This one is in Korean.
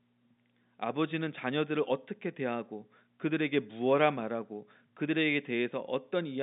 아버지는 자녀들을 어떻게 대하고 그들에게 무엇라 말하고 그들에게 대해서 어떤